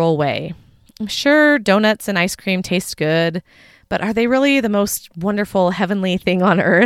way. Sure, donuts and ice cream taste good, but are they really the most wonderful heavenly thing on earth